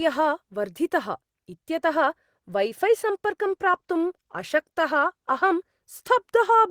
वर्धितः इत्यतः वैफ़ै सम्पर्कं प्राप्तुम् अशक्तः अहं स्तब्धः